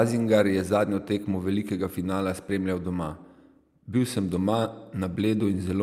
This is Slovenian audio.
Razingar je zadnjo tekmo velikega finala spremljal doma: "Bil sem doma na Bledu in zelo